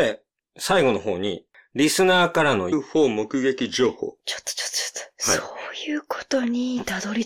で、最後の方に、リスナーからの UFO 目撃情報。ちょっとちょっとちょっと、はい、そういうことにたどり